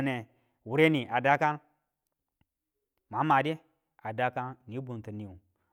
mune, wereni a dakan mwan made? a dakan ni bunki niwu,